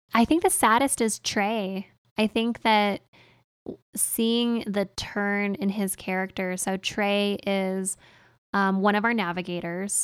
I think the saddest is Trey. I think that seeing the turn in his character. So Trey is um, one of our navigators,